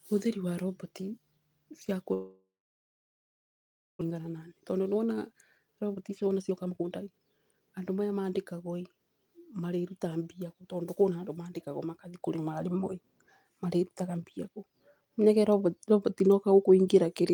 Ũhũthri wa roboti ya kũĩrma kũringana na ni tondũ nĩ wonaga roboti iciuo tondũ cioka mũgũnda andũ maya mandĩkagwo ĩ marĩrutaga mbia kũ. Tondũ kwĩna andũ mandĩkagwo magathi kũrĩma rĩmwe marĩrutaga mbia kũ. Roboti no kũingĩrea